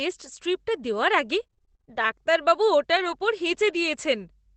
Test স্ট্রিপটা দেওয়ার আগে, ডাক্তারবাবু ওটার ওপর হেঁচে দিয়েছেন!